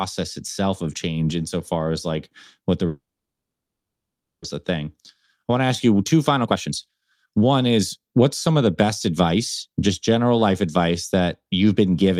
process itself of change insofar as like what the is the thing i want to ask you two final questions one is what's some of the best advice just general life advice that you've been given